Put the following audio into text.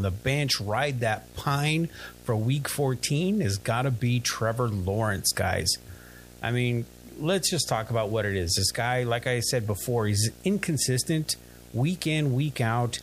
the bench, ride that pine for week 14 has got to be Trevor Lawrence, guys. I mean, let's just talk about what it is. This guy, like I said before, he's inconsistent week in, week out.